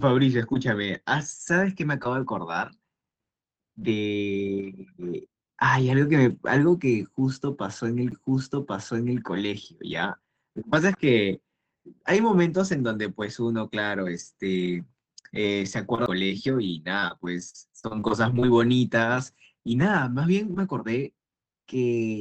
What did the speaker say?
Fabricio, escúchame, ah, ¿sabes qué me acabo de acordar? De... de- Ay, algo que me- algo que justo pasó en el colegio, ¿ya? Lo que pasa es que hay momentos en donde pues uno, claro, este, eh, se acuerda colegio y nada, pues son cosas muy bonitas y nada, más bien me acordé que